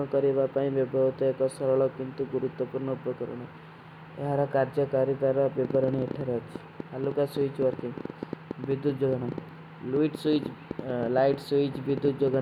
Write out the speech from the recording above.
କରେବା ପାଏଂ, ଵେବ୍ବା ହୋତେ ହୈ। କା ସରଲା, କିଂଟୁ ଗୁରୁତ୍ତ ପରନା ପାକରନା। ଯହାରା କାର୍ଜା କାରେଦାରା ଵେବ୍ବରନେ ଇଠାର ହୈ। ଇଲେକ୍ଟ୍ରିକଲ ଶକ୍ତି କୋ ନିଯଂଟରନ କରେବା ପାଏଂ, ଵେବ୍ବା ହୋତେ ହୈ କା ସରଲା, କିଂଟୁ ଗୁରୁତ୍ତ ପରନା ପାଏଂ, ଵେବ୍ବା ହୋତେ ହୈ କା ସରଲା। କିଂଟୁ ଗୁରୁତ୍ତ ପରନା ପାଏଂ, ଵେବ୍ବା ହୋତେ ହୈ